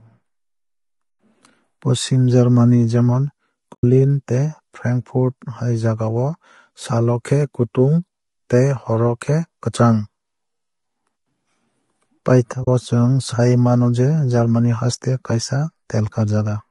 Poschim germany jemon cologne tei frankfurt hai jagao sal o khe kutung tei hor o khe kwchang. Piathago chwng sai mano je germany haste kaisa telkar jaga.